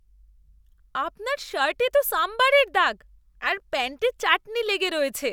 আপনার শার্টে তো সম্বরের দাগ আর প্যান্টে চাটনি লেগে রয়েছে!